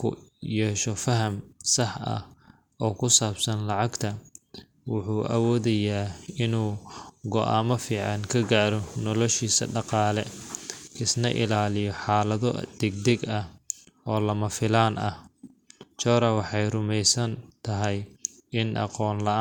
yeesho faham sax ah oo ku saabsan lacagta, wuxuu awoodayaa inuu go’aamo fiican ka gaaro noloshiisa dhaqaale, iskana ilaaliyo xaalado degdeg ah oo lama filaan ah. Chora waxay rumaysan tahay in aqoon